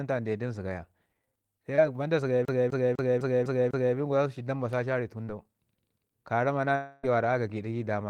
nin tam deu du nin zagaya. Se ka ki gususku ci nda mbasa ci a ritukun dau ka rama na wara a gagi ɗagai dama